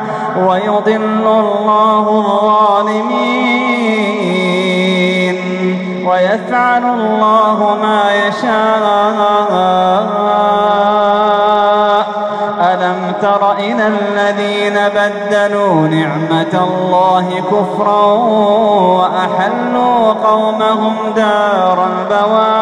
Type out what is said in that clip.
ويضل الله الظالمين ويفعل الله ما يشاء ألم تر إلى فبدلوا نعمة الله كفرا وأحلوا قومهم دار